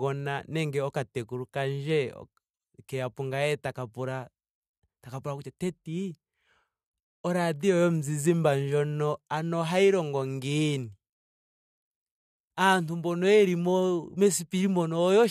gona nenge okatekulu kandje keya pungame taka pula taka pula taka ti teti. oradio yomuzizimba ndjono nao ohayi longo ngiini? Aantu mbono yeli mo- mesipili mono